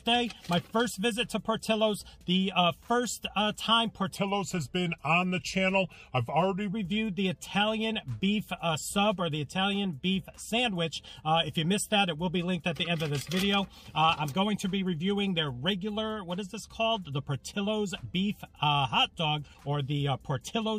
Day. My first visit to Portillo's. The uh, first uh, time Portillo's has been on the channel. I've already reviewed the Italian beef uh, sub or the Italian beef sandwich. Uh, if you missed that, it will be linked at the end of this video. Uh, I'm going to be reviewing their regular, what is this called? The Portillo's beef uh, hot dog or the Portillo's